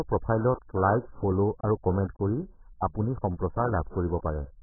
প্ৰফাইলত like, follow, আৰু comment কৰি আপুনি সম্প্ৰচাৰ লাভ কৰিব পাৰে।